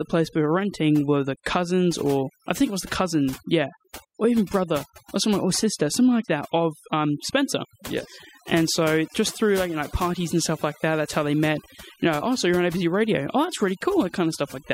the place we were renting were the cousins, or I think it was the cousin, yeah, or even brother or someone or sister, something like that of um, Spencer. Yes. And so just through like you know, parties and stuff like that, that's how they met. You know, oh, so you're on ABC Radio. Oh, that's really cool. That kind of stuff like